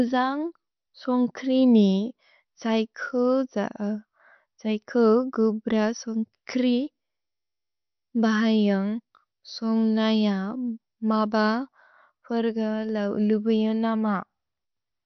मुजन्ग् सोन्ग्क्रि नि त्सैको गोब्र सोन्ग्क्रि बहयोन्ग् सोन्ग् नय मब फर्ग लौलुबुयोन् नम।